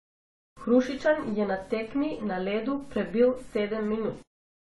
Hrušičan je na tekmi na ledu prebil sedem minut.